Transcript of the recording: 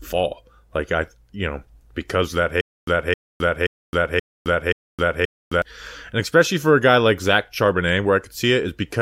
fall. Like I, you know, because that hey, and especially for a guy like Zach Charbonnet, where I could see it is because